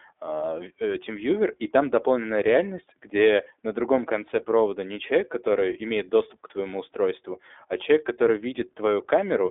а, э, TeamViewer, и там дополненная реальность, где на другом конце провода не человек, который имеет доступ к твоему устройству, а человек, который видит твою камеру